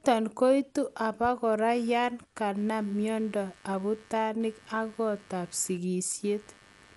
koitu obokora yon kanam miondo abutanik ak kotab sikisiet.